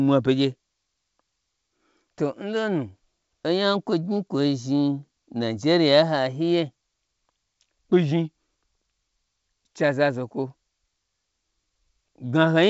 mwa begye to n lonu onya n kwo gnyi kwoi zhni nijeriya n hai ye kpmi zhni cha za zokwo gna